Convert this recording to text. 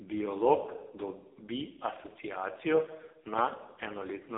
Biolog dobi asociacijo na enoletno